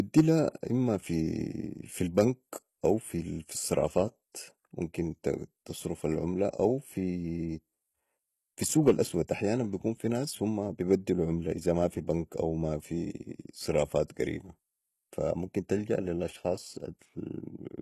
بتبدلا أما في البنك او في الصرافات ممكن تصرف العمله او في السوق الاسود أحيانا بكون في ناس ببدلو عمله اذا مافي بنك او مافي صرافات قريبه ممكن تلجاء لي الاشخاص الببدلو